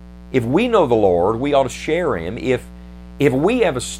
If we know the Lord, we ought to share Him. If if we have a